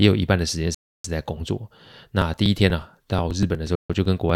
也有一半的时间是在工作。那第一天啊，到日本的时候就跟国外